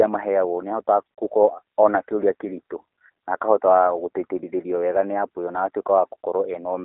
maheagwo nĩ ahotaga gũkorwo ona kĩũria kĩrĩtũ, akahota gũteterithĩrio wega nĩ App ĩyo na agatũĩka wa gũkorwo ena